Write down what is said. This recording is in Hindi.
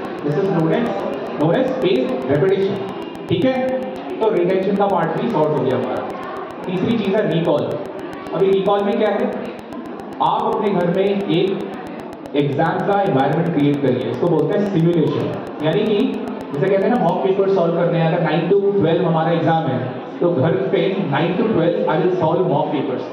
this is known as known as space repetition ठीक है तो रिटेंशन का पार्ट भी सॉर्ट हो गया हमारा तीसरी चीज़ है रिकॉल अभी रिकॉल में क्या है आप अपने घर में एक एग्जाम का इन्वायरमेंट क्रिएट करिए इसको बोलते हैं सिमुलेशन यानी कि जैसे कहते हैं ना मॉक पेपर सॉल्व करने हैं अगर नाइन टू ट्वेल्व हमारा एग्जाम है तो घर पे nine to twelve I will solve mock papers